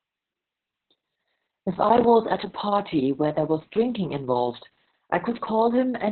If I was at a party where there was drinking involved, I could call him and